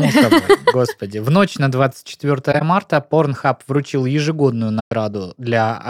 собой, господи. В ночь на 24 марта Pornhub вручил ежегодную награду для